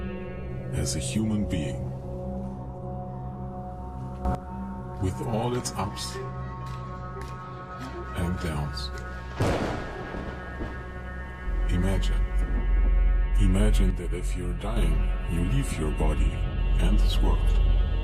as a human being. with all its ups and downs. Imagine. Imagine that if you're dying, you leave your body and this world.